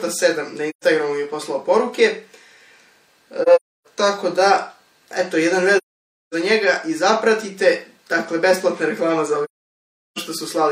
7. Na Instagramu je poslao poruke. E, tako da, eto, jedan veliki za njega i zapratite, dakle, besplatna reklama za ovi što su slali